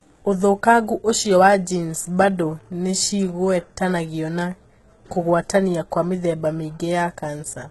ũthũkangu ũcio wa genes bado niciguetanagio na kũguatania kwa mithemba meingi ya Cancer.